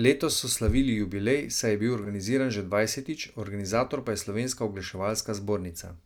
Letos so slavili jubilej, saj je bil organiziran že dvajsetič, organizator pa je Slovenska oglaševalska zbornica.